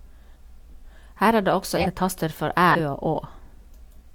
Her er det også taster for ø og å.